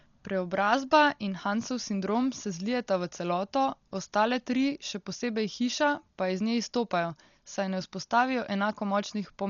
Preobrazba in Hansov sindrom se zlijeta v celoto, ostale tri, še posebej Hiša, pa iz nje izstopajo, saj ne vzpostavijo enako močnih